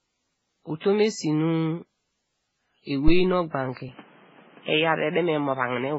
utom esi nu ewey nu ogbange edo me mava gne